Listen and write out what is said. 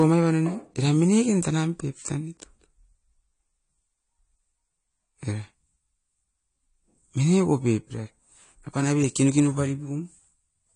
mai benana era minekin tanaim pep tan neta, mineku pip tai apan nave kinukinu vari pum.